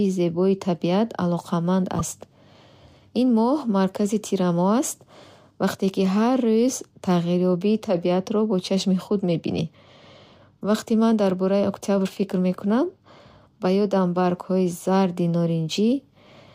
зебои табиат алоқаманд аст. Ин моҳ маркази тирамоҳ аст. Вақте ки ҳар рӯз тағйирёбии табиатро бо чашми худ мебинӣ. Вақте ман дар бораи октябр фикр мекунам, ба ёдам баргҳои зарди норанҷӣ